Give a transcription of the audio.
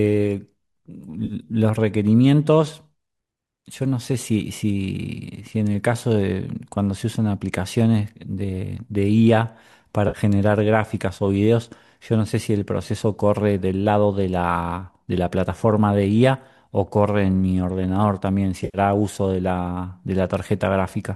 eh, l- los requerimientos, yo no sé si, si, si en el caso de cuando se usan aplicaciones de, de IA para generar gráficas o videos, yo no sé si el proceso corre del lado de la, de la plataforma de IA o corre en mi ordenador también, si hará uso de la, de la tarjeta gráfica.